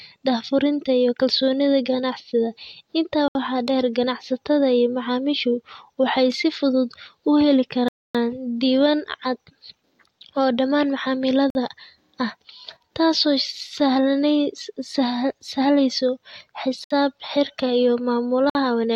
burinta iyo kalsonida ganacsika intas wax dar ganacsatada iyo macmisha waxay si fudud u halikaran diwan, oo daman macmilada ah, taas oo sahlaysoh xisab xirka iyo mamulaha